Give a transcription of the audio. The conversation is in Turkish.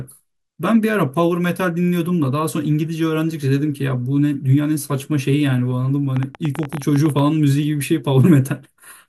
ben bir ara power metal dinliyordum da daha sonra İngilizce öğrendikçe dedim ki ya bu ne dünyanın en saçma şeyi yani bu anladın mı? Hani ilkokul çocuğu falan müziği gibi bir şey power metal.